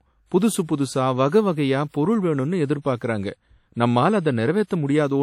புதுசு புதுசா வகை வகையா பொருள் வேணும்னு எதிர்பார்க்கறாங்க, நம்மால அதை நிறைவேத்த முடியாதோன்னு